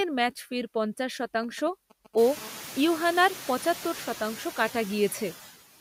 ম্যাচফির পঞ্চাশ শতাংশও ইউহানারপঁচাত্তর শতাংশ কাটা গিয়েছে